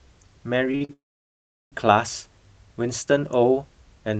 Mary Klass Winston Oh and